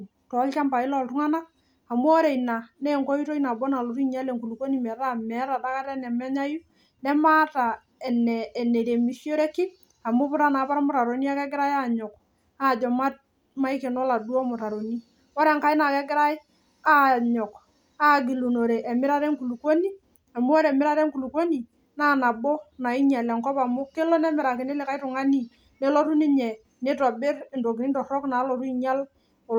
too ilchambai loo iltungana, amu ore ina naa enkoitoi nabo nalotu ainyal enkuluponi metaa meata aikata nemeinyaiyu, nemeeta eneremiroshoreki amu eiputa naapa irmutatorini anu egirai aanyok ajo maikeno eladuo irmutaroni, ore enkae naa kegirai aanyok aagilunore emirare enkuluponi amu ore emirare enkuluponi naa nabo nainyal enkop amu kelo metimirakini likae tungani, nelotu ninye neitobir intokitin torrok naalotu ainyal